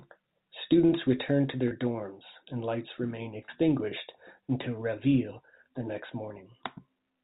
Students return to their dorms, and lights remain extinguished until Reveille the next morning.